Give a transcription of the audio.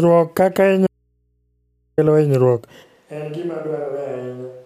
kaka inyalo makelo hinyruok en gima dwarore ahinya.